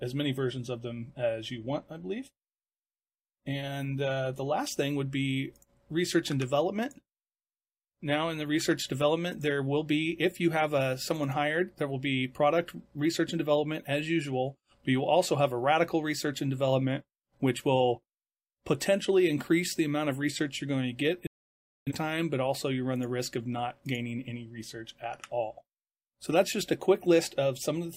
as many versions of them as you want, I believe. And uh, the last thing would be research and development. Now in the research development, there will be, if you have a, uh, someone hired, there will be product research and development as usual, but you will also have a radical research and development, which will potentially increase the amount of research you're going to get in time, but also you run the risk of not gaining any research at all. So that's just a quick list of some of the